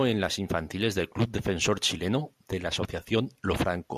en las infantiles del club Defensor Chileno, de la Asociación Lo Franco.